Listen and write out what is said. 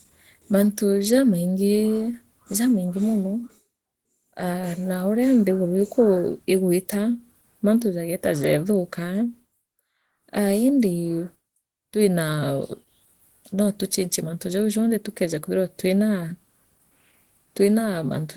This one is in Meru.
mantu jamaingi jamaingi mono aa na uria nthiguru ikuu igwita mantu jageetaa jeethukaa aa indi twinaa nootu chi nchie mantu jau jonthe tukeeja kwithirwa twinaa twinaa mantu